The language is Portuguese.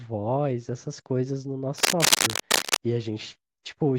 voz, essas coisas no nosso software. E a gente, tipo,